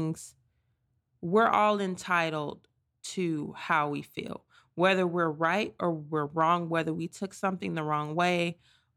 we're all entitled to how we feel, whether we're right or we're wrong, whether we took something the wrong way,